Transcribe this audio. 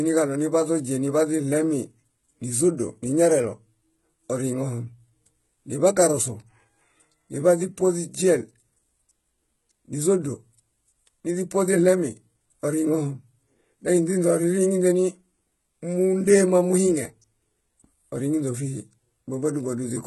niḃaźoźiel niḃaźiɭemi nízodo niñarelo, oriŋohom. Naḃakarosu, niḃaźipuoziźiel nízodo niźipuoźiɭemi, oriŋohom. Náinźinźe oririŋinźe ni múndama muhiŋe, oriŋinźe ófihi. Bábadubadu